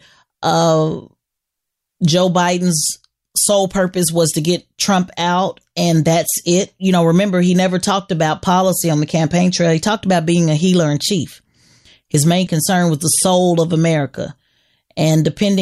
uh, joe biden's sole purpose was to get Trump out and that's it. You know, remember he never talked about policy on the campaign trail. He talked about being a healer in chief. His main concern was the soul of America. And depending